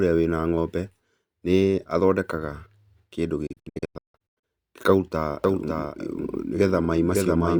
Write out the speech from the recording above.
ũrĩa wĩna ng'ombe nĩathondekaga kĩndũ gĩkĩ nĩgetha gĩkaruta, nĩgetha mai macio ma